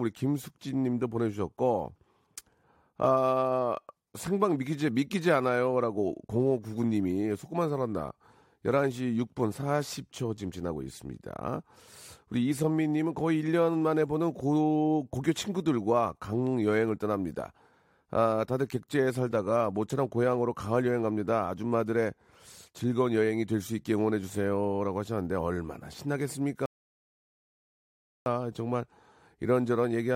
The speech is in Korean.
우리 김숙진 님도 보내주셨고, 아, 생방 믿기지, 믿기지 않아요. 라고 0599 님이 소금만 살았나. 11시 6분 40초 지금 지나고 있습니다. 우리 이선미 님은 거의 1년 만에 보는 고, 고교 친구들과 강 여행을 떠납니다. 아, 다들 객지에 살다가 모처럼 고향으로 가을 여행 갑니다. 아줌마들의 즐거운 여행이 될 수 있게 응원해 주세요라고 하셨는데 얼마나 신나겠습니까? 정말 이런저런